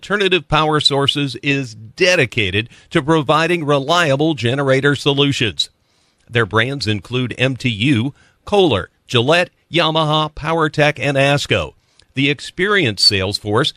Alternative Power Sources is dedicated to providing reliable generator solutions. Their brands include MTU, Kohler, Gillette, Yamaha, PowerTech, and ASCO. The experienced sales force